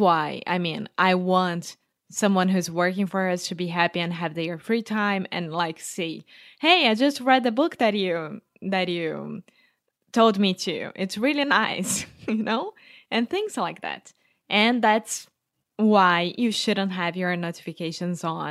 why, I mean, I want someone who's working for us to be happy and have their free time and like say, hey, I just read the book that you that you told me to. It's really nice, you know? And things like that. And that's why you shouldn't have your notifications on